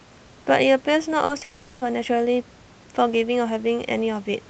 but IT appears not all were naturally forgiving or having any of IT